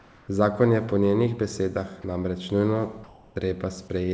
Zakon je po njenih besedah namreč nujno treba sprejeti